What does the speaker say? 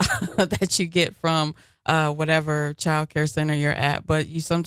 that you get from uh, whatever child care center you're at, but you sometimes